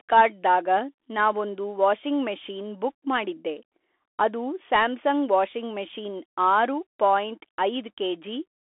ಫ್ಲಿಪ್‌ಕಾರ್ಟ್‌ದಾಗ ನಾವೊಂದು washing machine book ಮಾಡಿದ್ದೆ ಅದು ಸ್ಯಾಮ್‌ಸಂಗ್ ವಾಷಿಂಗ್ ಮೆಷೀನ ಆರು ಪಾಯಿಂಟ್ ಐದ್ ಕೆ ಜಿ